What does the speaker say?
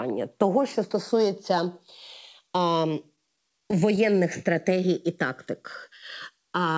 того, що стосується е, воєнних стратегій і тактик,